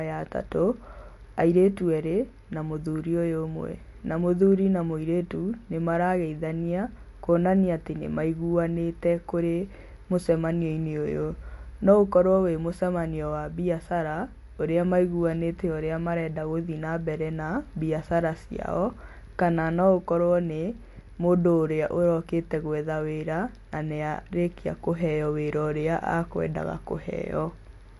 aya atatũ, airĩtu erĩ, na mũthuri ũyũ ũmwe. Na mũthuri na mũirĩtu nĩmarageithania, kuonania atĩ nĩmaiguanĩte kũrĩ mũcemanioinĩ ũyũ. No ũkorwo wĩ mũcemanio wa mbiacara ũrĩa maiguanĩte ũrĩa marenda gũthiĩ na mbere na mbiacara ciao, kana no akorwo nĩ, mũndũ ũrĩa ũrokĩte gwetha wĩra nanĩarĩkiĩa kũheo wĩra ũrĩa akwendaga kũheo.